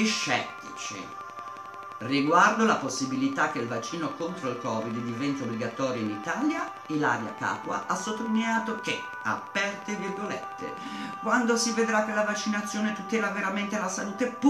scettici. Riguardo la possibilità che il vaccino contro il Covid diventi obbligatorio in Italia, Ilaria Capua ha sottolineato che, aperte virgolette, quando si vedrà che la vaccinazione tutela veramente la salute